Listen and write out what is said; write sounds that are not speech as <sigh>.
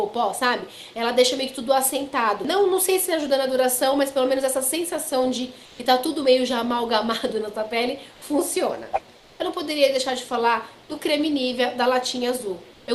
o pó, sabe? Ela deixa meio que tudo assentado. Não, não sei se ajuda na duração, mas pelo menos essa sensação de que tá tudo meio já amalgamado <laughs> na tua pele funciona. Eu não poderia deixar de falar do creme Nivea da latinha azul. Eu